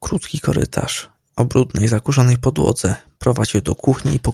"Krótki korytarz, o brudnej, zakurzonej podłodze, prowadził do kuchni i